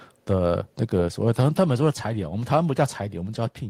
的那个所谓，他他们说的彩礼，我们台湾不叫彩礼，我们叫聘